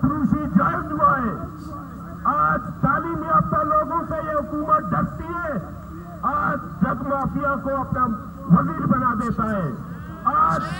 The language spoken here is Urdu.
روسی جائز ہوا ہے آج تعلیم یافتہ لوگوں سے یہ حکومت ڈرتی ہے آج ڈرگ مافیا کو اپنا وزیر بنا دیتا ہے آج